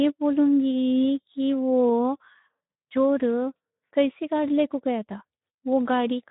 بولوں گی کہ وہ چور کیسے گاڑی لے گیا تھا۔ وہ گاڑی